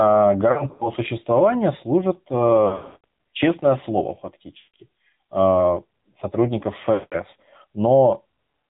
А гарантом его существования служит э, честное слово фактически э, сотрудников ФРС. Но